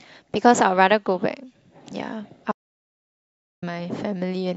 because I would rather go back ya I my family and